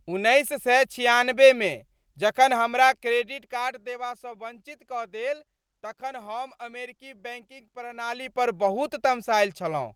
उन्नैस सए छिआनबेमे जखन हमरा क्रेडिट कार्ड देबासँ वञ्चित कऽ देल तखन हम अमेरिकी बैंकिंग प्रणाली पर बहुत तमसायल छलहुँ।